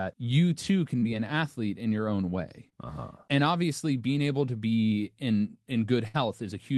that, you too can be an athlete in your own way. Uh-huh. And obviously, being able to be in, in good health is a huge